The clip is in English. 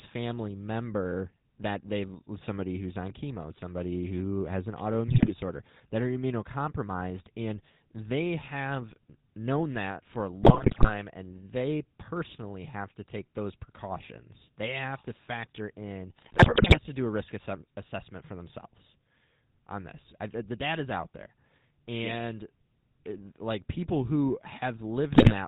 family member that they've somebody who's on chemo, somebody who has an autoimmune disorder, that are immunocompromised, and they have known that for a long time and they personally have to take those precautions. They have to factor in everybody has to do a risk assessment for themselves on this. I, the data's out there. And yeah. Uh, it, like people who have lived in that